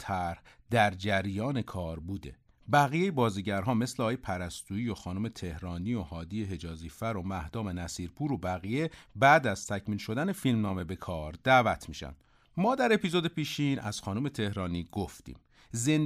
طرح در جریان کار بوده بقیه بازیگرها مثل آقای پرستویی و خانم تهرانی و هادی هجازیفر و مهدام نصیرپور و بقیه بعد از تکمیل شدن فیلمنامه به کار دعوت میشن ما در اپیزود پیشین از خانم تهرانی گفتیم زندگی